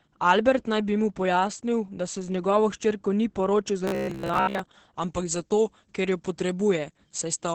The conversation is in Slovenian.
Albert naj bi mu pojasnil, da se z njegovo hčerko ni poročil zaradi denarja, ampak zato, ker jo potrebuje, saj sta